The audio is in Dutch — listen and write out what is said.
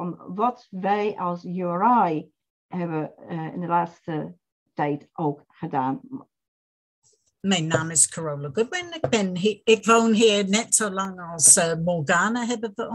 om wat wij als URI hebben eh, in de laatste tijd ook gedaan. Mijn naam is Carola Goodwin. Ik, ben ik woon hier net zo lang als eh, Morgana hebben we